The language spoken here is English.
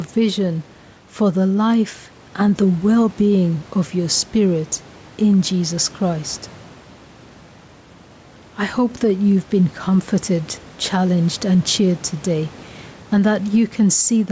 provision for the life and the well being of your spirit in Jesus Christ. I hope that you've been comforted, challenged, and cheered today, and that you can see